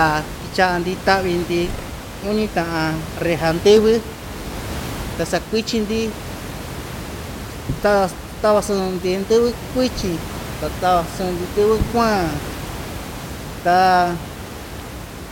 kɨchaꞌa‑ndi taꞌvi‑ndi uñi taꞌan reja ndɨvɨ ta sakuichin‑ndi ta stava sɨɨ‑ndi ndɨvɨ kuichin ta sava sɨɨ‑ndi ndɨvɨ kuan ta